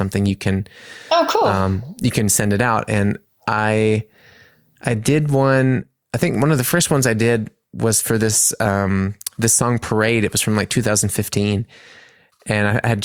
something, you can. Oh, cool. Um, you can send it out, and I I did one. I think one of the first ones I did was for this um, this song Parade. It was from like 2015, and I had